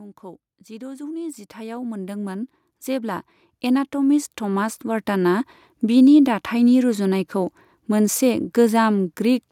मुंखौ जिद'जौनि जिथाइयाव मोन्दोंमोन, जेब्ला एनाट'मिस्ट थ'मास व्हार्टनआ बिनि दाथाइनि रुजुनायखौ मोनसे गोजाम ग्रीक